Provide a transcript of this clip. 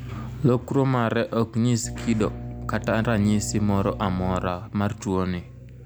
Lokruo mare ok nyis kido kata ranyisi moro amora mar tuoni.